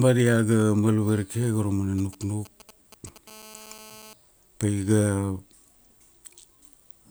ba diaga mal varike go ra mana nuknuk, paiga,